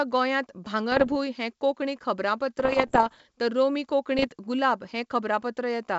गोंयात भांगरभूंय हें कोंकणी खबरांपत्र येता तर रोमी कोंकणींत गुलाब हें खबरांपत्र येता